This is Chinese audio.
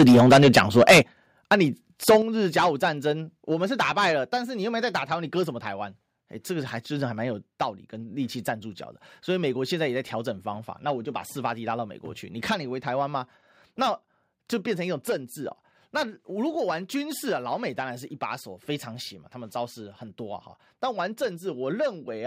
李鸿章就讲说，哎，啊，你中日甲午战争我们是打败了，但是你又没在打台湾，你割什么台湾？哎，这个还真是还蛮有道理跟力气站住脚的。所以美国现在也在调整方法，那我就把事发地拉到美国去，你看你回台湾吗？那就变成一种政治哦。那如果玩军事啊，老美当然是一把手，非常行嘛，他们招式很多啊哈。但玩政治，我认为